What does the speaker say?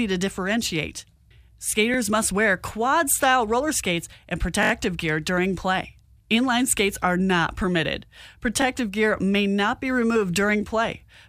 to differentiate. Skaters must wear quad style roller skates and protective gear during play. Inline skates are not permitted. Protective gear may not be removed during play.